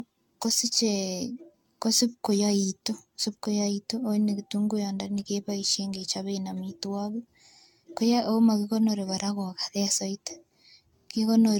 kosichee kosib koyoitu sikoyoitu onii kitunguyondoni keboishen kechoben omitwokik koyoe omokikonori Koraa kokagee soiti kikonori